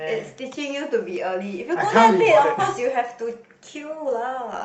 it's teaching you to be early if you go there late of course you have to queue lah